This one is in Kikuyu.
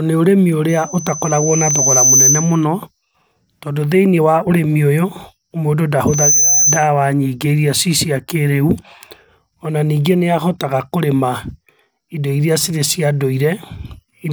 nĩ ũrĩmĩ ũrĩa ũtakoragwo na thogora mũnene mũno, tondũ thĩiniĩ wa ũrĩmĩ ũyũ mũndũ ndahũthagĩra ndawa nyingĩ iria cicia kĩrĩũ onaningĩ nĩahotaga kũrĩma indo iria cicia ndũire, iria